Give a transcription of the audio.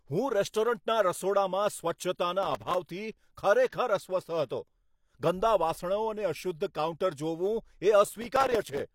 હું રેસ્ટોરન્ટના રસોડામાં સ્વચ્છતાના અભાવથી ખરેખર અસ્વસ્થ હતો. ગંદા વાસણો અને અશુદ્ધ કાઉન્ટર જોવું એ અસ્વીકાર્ય છે.